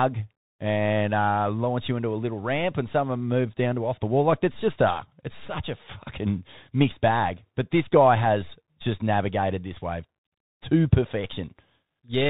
nug and uh, launch you into a little ramp, and some of them move down to off the wall. Like it's just a, it's such a fucking mixed bag. But this guy has just navigated this wave to perfection. Yeah,